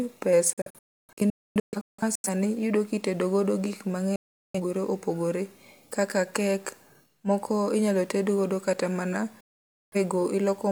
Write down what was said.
pesa. Kendo gik ma kama sani, iyudo ka itedo godo gik mangény, mopogore opogore kaka kek, moko inyalo ted godo kata mana, irego, iloko